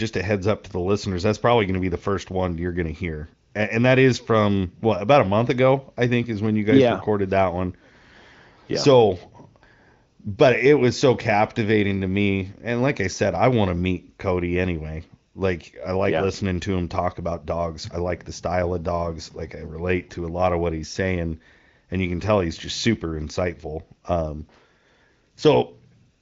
Just a heads up to the listeners, that's probably going to be the first one you're going to hear and that is from what about a month ago i think is when you guys yeah. recorded that one yeah so but it was so captivating to me. And like I said, I want to meet Cody anyway. Like I like yeah. listening to him talk about dogs. I like the style of dogs. Like I relate to a lot of what he's saying, and you can tell he's just super insightful. Um, so